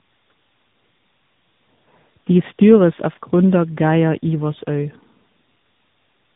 De styres av gründer Geir Ivarsøy.